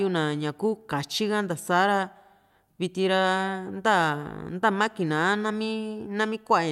na ñakuu katyi ka ta saa´ra viti ra nta nta maquina a nami nami kuaña